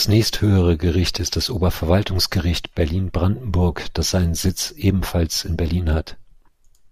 nächsthöhere Gericht ist das Oberverwaltungsgericht Berlin-Brandenburg, das seinen Sitz ebenfalls in Berlin hat.